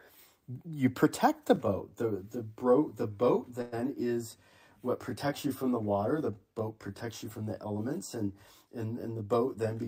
you protect the boat. The, the, bro, the boat then is what protects you from the water. The boat protects you from the elements. And, and, and the boat then becomes